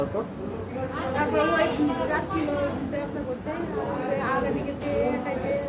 তারপর তারপর ব্যবসা করতে